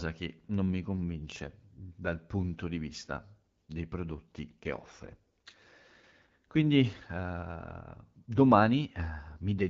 che non mi convince dal punto di vista dei prodotti che offre. Quindi eh, domani eh, mi